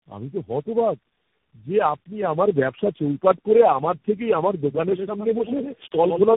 আমি তো হতবাক যে আপনি আমার ব্যবসা চৌপাট করে আমার থেকেই আমার দোকানের সামনে বসে স্টল খোলার